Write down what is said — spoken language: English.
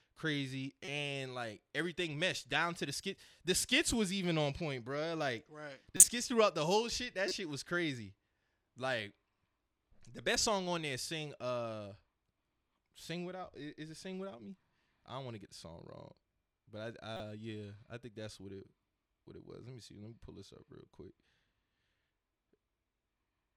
crazy and like everything meshed down to the skit. The skits was even on point, bro. Like right. the skits throughout the whole shit. That shit was crazy. Like the best song on there, sing uh, sing without is it sing without me? I don't want to get the song wrong, but I uh yeah I think that's what it what it was. Let me see. Let me pull this up real quick.